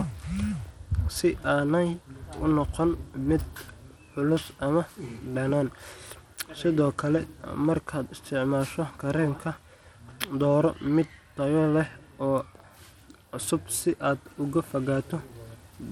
si aay unoqon mid culus, dooro mid tayo leh oo cusub,